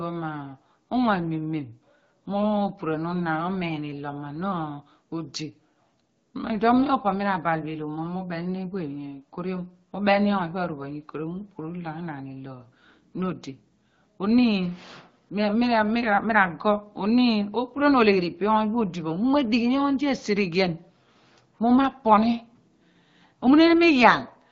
ma uguo imi mi upuran umiin ilo ma na odi iduo mem mo po mi ra bal bo ilomo mi ubeni ni w yi koriom mi ubeni ni oony pho aru bonyi koriom mi upuru unaghan ilo na odi oniin mira gor oniin opuruan olegheri ipe oony pho odi bo mu m adighi ni oony di asereghian mu mo aponi omuneniom iyal